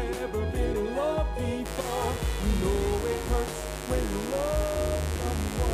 ever been in love before?